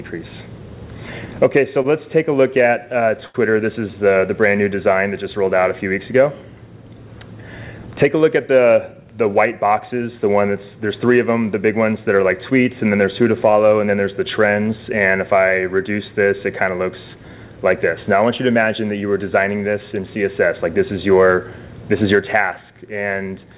decrease. Okay, so let's take a look at uh, Twitter. This is the, the brand new design that just rolled out a few weeks ago. Take a look at the, the white boxes, the one that's, there's three of them, the big ones that are like tweets, and then there's who to follow, and then there's the trends, and if I reduce this, it kind of looks like this. Now I want you to imagine that you were designing this in CSS, like this is your, this is your task, and